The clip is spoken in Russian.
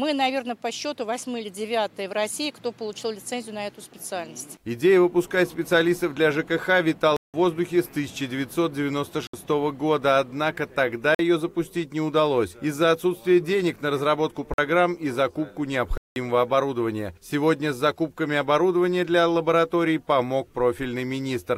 Мы, наверное, по счету 8 или 9 в России, кто получил лицензию на эту специальность. Идея выпускать специалистов для ЖКХ витала воздухе с 1996 года, однако тогда ее запустить не удалось из-за отсутствия денег на разработку программ и закупку необходимого оборудования. Сегодня с закупками оборудования для лаборатории территорий помог профильный министр,